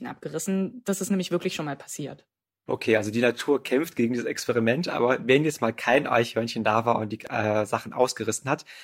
abgerissen. Das ist nämlich wirklich schon mal passiert. Okay, also die Natur kämpft gegen dieses Experiment, aber wenn jetzt mal kein Eichhörnchen da war und die äh, Sachen ausgerissen hat,